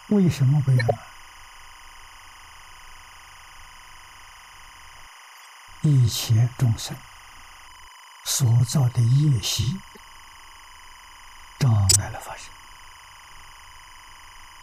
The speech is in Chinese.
为什么不圆满？一切众生所造的业习。障碍了发生